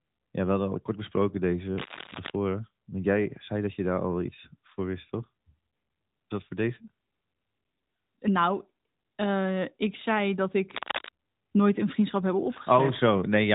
Ja, we hadden al kort besproken deze van tevoren. Want jij zei dat je daar al iets voor wist, toch? Was dat voor deze? Nou, eh, ik zei dat ik nooit een vriendschap hebben opgezet. Oh, zo. Nee, ja,